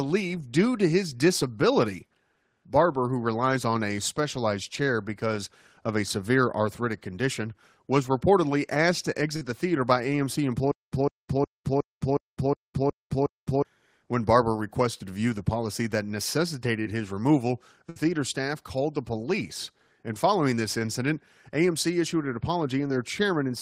leave due to his disability. Barber, who relies on a specialized chair because of a severe arthritic condition, was reportedly asked to exit the theater by AMC employees When Barber requested to view the policy that necessitated his removal, the theater staff called the police. And following this incident, AMC issued an apology, and their chairman and